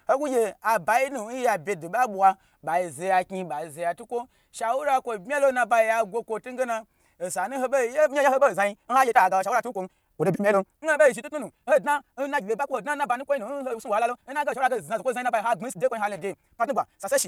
bmiji aba yinu n ya byedo ɓa ɓwa ɓai zeya kuyi ɓa za ya tukwo shawura kwo binya lo nna bayi yagwo kwo ntungena osanu ho ɓei ye nijaho nyahoi n ho bei znai n hagye to agaho shawura tu n kwom kwoto bmya bmya yi lom; n ho ɓe zhni tnutnunu hoi dna nnci gyi wuye ba kwo dna nna gyi wuye ba kwo hoi dna nna ba nukwoi nu n hoi snu wahala lo n na gaho shawura ge ho zna zokwo znai n na bai ha gbmai ndeye n kwonyi halo deye kna tnu ɓwa sase shi